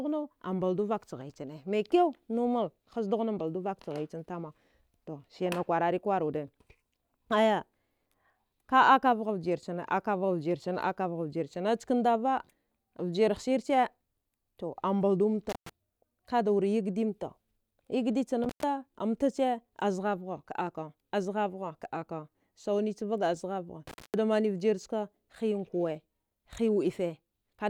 dogh nau a mbl du vakch ghay chne, mekeu, nomal haz doghna mbl du vak che ghay chne tamau, to shir na kwarari kwor wde, ai ka aka vgha, vjir chine, akav gha, vjir chine, akav ghe vhir chine, a chka ndava vjr hashir che a mbldu inta ka da wra yigedi mta, yidige chu a za ghav gha, a zeghava ka aka, sau ne ch vege azaghav gha aka da mani vjir chka vege an kwe, hiya windife k'a